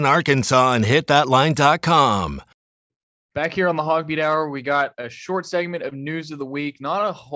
Arkansas and hitthatline.com. Back here on the Hogbeat Hour, we got a short segment of news of the week. Not a whole